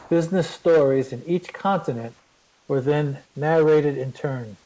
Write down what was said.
business stories in each continent were then narrated in turn.